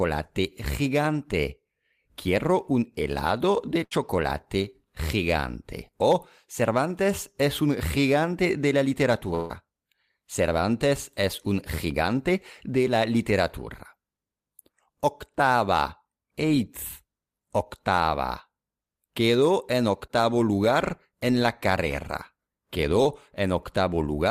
chocolate gigante. Quiero un helado de chocolate gigante. O Cervantes es un gigante de la literatura. Cervantes es un gigante de la literatura. Octava. Eighth. Octava quedó en octavo lugar en la carrera. Quedó en octavo